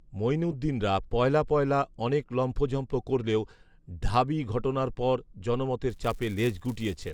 মঈনুদ্দিনরা পয়লা পয়লা অনেক লম্ফঝম্ফ করলেও ঢাবি ঘটনার পর জনমতের চাপে লেজ গুটিয়েছেন